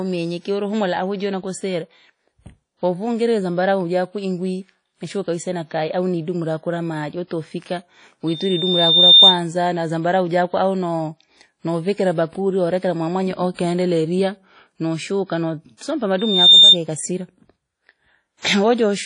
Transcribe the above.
ahumi nyereki. Urihukula ahu nakusiri, wavungire zambarau jaku ingwi, nishaka wishe nakayi, ahu nidumu raku ramaji, wotofika, witwire idumu raku rakwanza na zambarawu jaku no- novikira bakula norekera mwamwanyu okendelea riya, noshuka sompa madumu yaku mpaka yakasira. wojoshuka